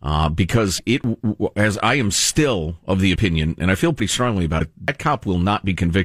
uh, because it, as I am still of the opinion, and I feel pretty strongly about it, that cop will not be convicted